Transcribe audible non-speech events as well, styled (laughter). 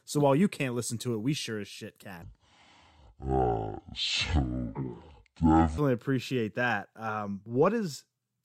So while you can't listen to it, we sure as shit can. Uh, so (laughs) definitely appreciate that. Um, what is